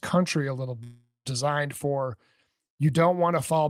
country a little bit designed for you don't want to fall